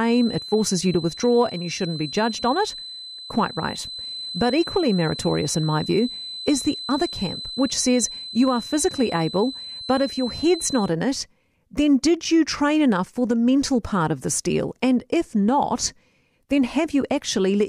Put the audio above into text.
same, it forces you to withdraw, and you shouldn't be judged on it. Quite right. But equally meritorious, in my view, is the other camp, which says you are physically able, but if your head's not in it, then did you train enough for the mental part of this deal? And if not, then have you actually let